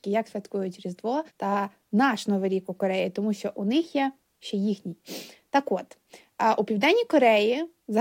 як святкують Різдво та наш Новий рік у Кореї, тому що у них є ще їхній. Так от, а у Південній Кореї